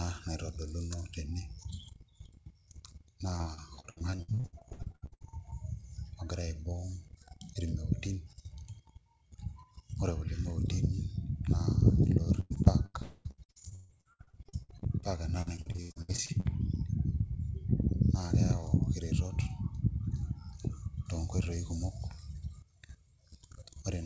naitodoluno tene naa oltung'ani ogira aibung' irmeutin, ore kulo meutin naa ilootii park, park ena naing'orieki nguesin naa keyaau iretot toonkoitooi kumok ore